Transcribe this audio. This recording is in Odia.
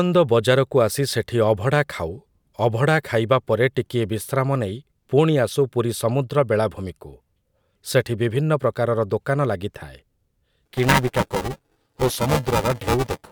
ଆନନ୍ଦ ବଜାରକୁ ଆସି ସେଠି ଅଭଡ଼ା ଖାଉ । ଅଭଡ଼ା ଖାଇବା ପରେ ଟିକିଏ ବିଶ୍ରାମ ନେଇ ପୁଣି ଆସୁ ପୁରୀ ସମୁଦ୍ର ବେଳାଭୂମିକୁ । ସେଠି ବିଭିନ୍ନ ପ୍ରକାରର ଦୋକାନ ଲାଗିଥାଏ । କିଣାବିକା କରୁ ଓ ସମୁଦ୍ରର ଢେଉ ଦେଖୁ